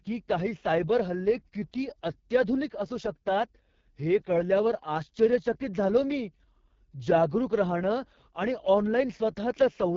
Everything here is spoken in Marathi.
काही सायबर हल्ले किती अत्याधुनिक असू शकतात हे कळल्यावर आश्चर्यचकित झालो मी. जागरूक राहणं आणि ऑनलाइन स्वतःचं